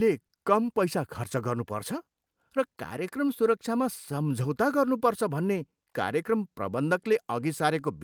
कम पैसा खर्च गर्नुपर्छ र कार्यक्रम सुरक्षामा सम्झौता गर्नुपर्छ भन्ने कार्यक्रम प्रबन्धकले अघि सारेको